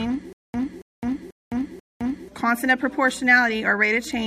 constant of proportionality or rate of